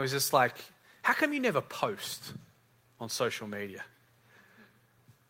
was just like, How come you never post on social media?